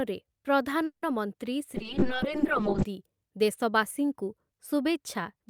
ପ୍ରଧାନମନ୍ତ୍ରୀ ଶ୍ରୀ ନରେନ୍ଦ୍ର ମୋଦୀ ଦେଶବାସୀଙ୍କୁ ଶୁଭେଚ୍ଛା